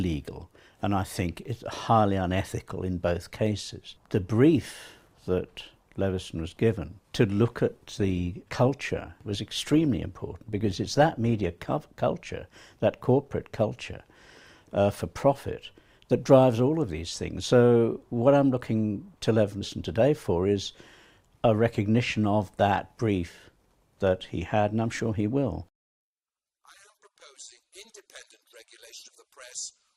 illegal. And I think it's highly unethical in both cases. The brief that Leveson was given to look at the culture was extremely important because it's that media culture, that corporate culture uh, for profit, that drives all of these things. So, what I'm looking to Leveson today for is a recognition of that brief that he had, and I'm sure he will. I am proposing independent regulation of the press